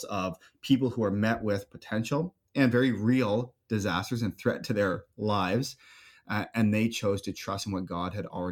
of people who are met with potential and very real disasters and threat to their lives, uh, and they chose to trust in what God had already